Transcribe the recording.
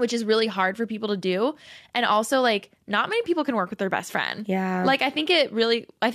which is really hard for people to do. And also, like, not many people can work with their best friend. Yeah. Like, I think it really, I